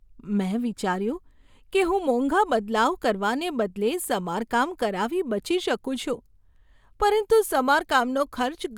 મેં વિચાર્યું કે હું મોંઘા બદલાવ કરવાને બદલે સમારકામ કરાવી બચી શકું છું, પરંતુ સમારકામનો ખર્ચ